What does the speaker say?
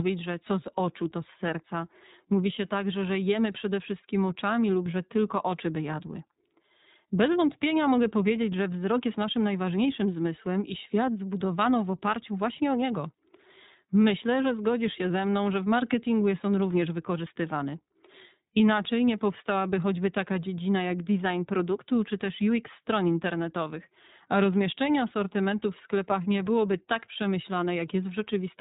mówić, że co z oczu, to z serca. Mówi się także, że jemy przede wszystkim oczami lub że tylko oczy by jadły. Bez wątpienia mogę powiedzieć, że wzrok jest naszym najważniejszym zmysłem i świat zbudowano w oparciu właśnie o niego. Myślę, że zgodzisz się ze mną, że w marketingu jest on również wykorzystywany. Inaczej nie powstałaby choćby taka dziedzina jak design produktu czy też UX stron internetowych, a rozmieszczenie asortymentu w sklepach nie byłoby tak przemyślane, jak jest w rzeczywistości.